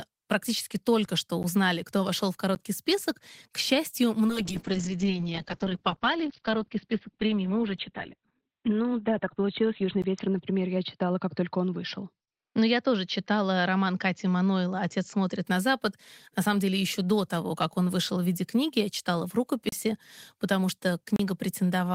практически только что узнали, кто вошел в короткий список. К счастью, многие произведения, которые попали в короткий список премии, мы уже читали. Ну да, так получилось. «Южный ветер», например, я читала, как только он вышел. Но я тоже читала роман Кати Манойла «Отец смотрит на Запад». На самом деле, еще до того, как он вышел в виде книги, я читала в рукописи, потому что книга претендовала